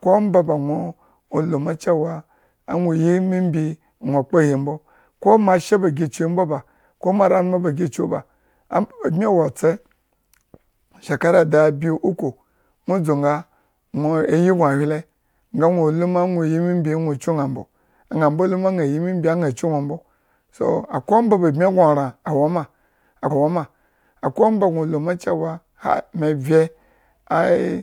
omba ba nwo, alu ma cwa anwo yi mbimbi anwo kpo ohi mbo, ko mbashe ba gi kyu mbombo ba, ko mo ranmu ba gi kyu ba ambo ba bmi wo otse, shekara daga biyu ukwu nwo dzu nga ayi gno hwile. nganwo luma nwo i ma embi anwo kyu ñaa mbo, aña mbo lu ma aña yi mbi aña kyu nwo mbo, so akwai ombaba bmi gno oran awo ma, akwai omba gno oran awo ma, akwai omba ba bmi gno oran awo ma, akwaiomba gno lu ma cewa high me vye.” Aiy”